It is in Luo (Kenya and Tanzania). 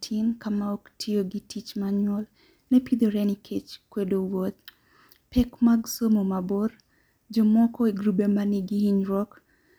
matin kama ok tiyo gi tich manual nepidhore nikech kwedo wuoth. Pek mag somo mabor, jomoko e grube ma nigi hinyruok,